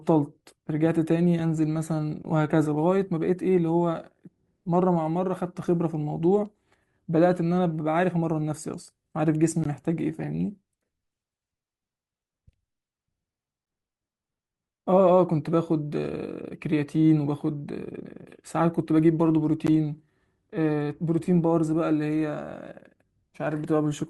وبطلت رجعت تاني انزل مثلا وهكذا لغاية ما بقيت ايه اللي هو مرة مع مرة خدت خبرة في الموضوع بدأت ان انا ببقى عارف امرن نفسي اصلا عارف جسمي محتاج ايه فاهمني اه اه كنت باخد آه، كرياتين وباخد آه، ساعات كنت بجيب برضو بروتين آه، بروتين بارز بقى اللي هي مش عارف بتبقى